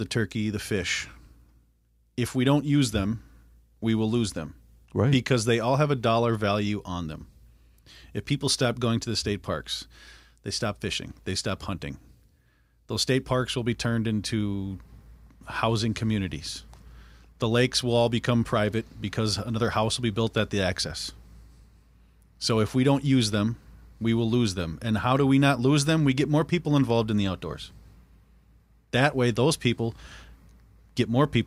turkey, the fish. If we don't use them, we will lose them. Right. Because they all have a dollar value on them. If people stop going to the state parks, they stop fishing, they stop hunting. Those state parks will be turned into housing communities. The lakes will all become private because another house will be built at the access. So if we don't use them, we will lose them. And how do we not lose them? We get more people involved in the outdoors. That way, those people get more people